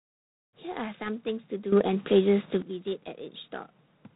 here are some things to do and places to visit at each stop